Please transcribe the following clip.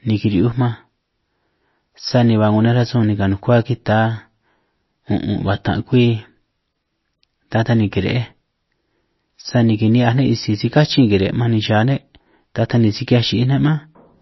ni kiri'hiuj man sani ba 'ngo nej rasun ni kanukua kita un'un' batan' kwui ta taj ni kiri'ej, sani kini'hiaj ne' sisi si kachin kire'ej man, ni cha' ne' ta taj ni si ki'hiaj chi'ij ne' mánj,